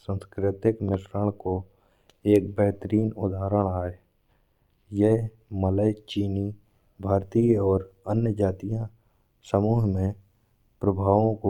सांस्कृतिक मिश्रध को एक बेहतरीन उदाहरण आये। यह मले चीनी भारतीय और अन्य जातियाँ समूह में प्रभावों को